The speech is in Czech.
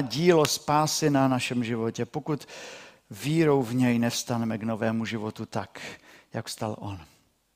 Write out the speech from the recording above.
dílo spásy na našem životě, pokud vírou v něj nevstaneme k novému životu tak, jak stal on.